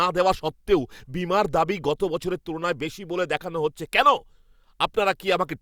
না দেওয়া সত্ত্বেও বীমার দাবি গত বছরের তুলনায় বেশি বলে দেখানো হচ্ছে কেন? আপনারা কি আমাকে